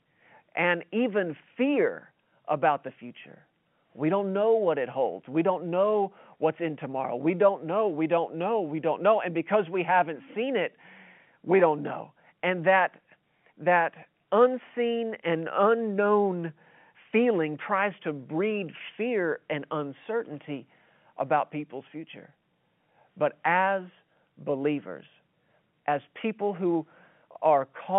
and even fear about the future. We don't know what it holds. We don't know what's in tomorrow. We don't know. We don't know. We don't know. And because we haven't seen it, we don't know. And that that unseen and unknown feeling tries to breed fear and uncertainty about people's future. But as believers, as people who are